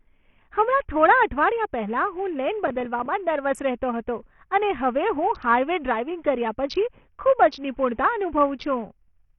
હમણાં થોડા અઠવાડિયા પહેલા, હું લેન બદલવામાં નર્વસ રહેતો હતો અને હવે હું હાઈવે ડ્રાઈવિંગ કર્યા પછી ખૂબ જ નિપુણતા અનુભવું છું!